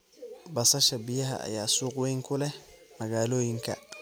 Basasha biyaha ayaa suuq weyn ku leh magaalooyinka.